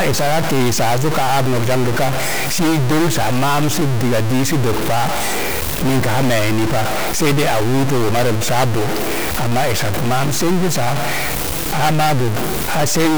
esak a keesaa zok aak nok zangəka sii dənsaa maam sə digla dii sə dəg paa. Ninka a mee eni pa, sei dei a wuutə womarəm saa bo', amaa esak maam aa maa gə a